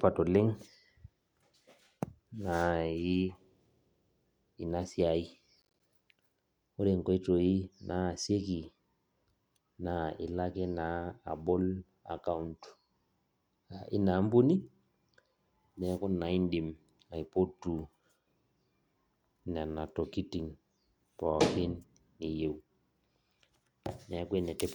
oleng nai inasiai, ore nkoitoi naasieki na ilo ake abol account ina ampuni neaku indim naa aipotu nona tokitin pookin niyieu neaku enetipat